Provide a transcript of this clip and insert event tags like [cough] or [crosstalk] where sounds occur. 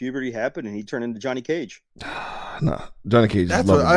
puberty happened, and he turned into Johnny Cage. [sighs] no, Johnny Cage. That's what I